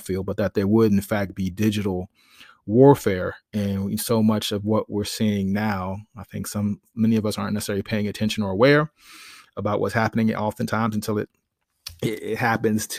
but that there would in fact be digital warfare and so much of what we're seeing now i think some many of us aren't necessarily paying attention or aware about what's happening oftentimes until it it, happens